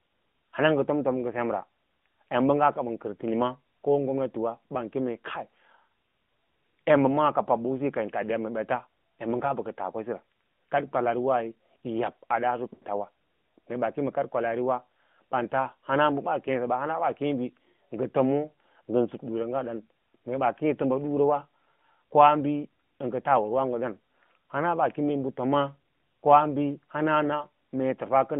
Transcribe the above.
nana nga tom tom snra embangy ban kar teini ko a gomnatiwa ba keme kai nda maa ka pabbosa ka yim kaayab ma bets, kuma ka taas kwasira kad kwalaari wai yi ab a daaso beta wa bas kem kab kwalaariwa ban tas hana baa kee bi, hana baa sei bisa nga tomo ngan sak duval nga tamba durawa hana bas nga ko hana na mee tafas ken